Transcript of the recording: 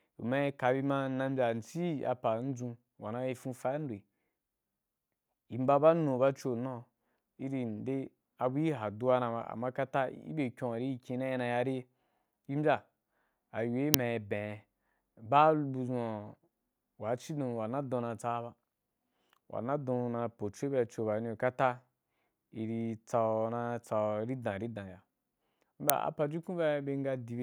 mma yikaya ma mbya ina ù pan dzun wa na yi fonfa ndoi mbabaunu bacho nau, irin de abui hadu’a ra ba amma kata gi bye kyun a ri i kyen na, na ya dei, ibya ayo’i ma yi bai, ba iri buzun wa cidon wa na don na ì tsa ba, wa nadon na pocho, ibye à cho baní riy kata iri tsa’u na tsa’u ndan ndan ya. Apajukun bai ra bye nga dibe,